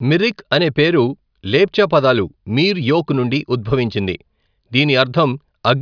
మిరిక్ అనే పేరు లెప్చా పదాలు మీర్ యోక్ నుండి ఉద్భవించింది, దీని అర్థం